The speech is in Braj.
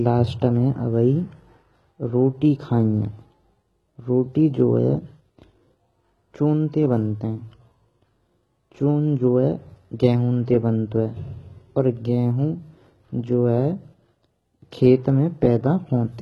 लास्ट में अबई रोटी खाईने, रोटी जो है चून्न ते बनतेई चून्न जो है गेहूं ते बनतु है और गेहूं जो है खेत में पैदा होते